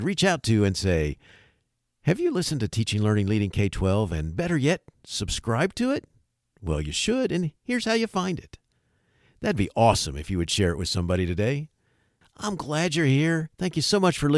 reach out to and say, Have you listened to Teaching, Learning, Leading K 12? And better yet, subscribe to it? Well, you should, and here's how you find it. That'd be awesome if you would share it with somebody today. I'm glad you're here. Thank you so much for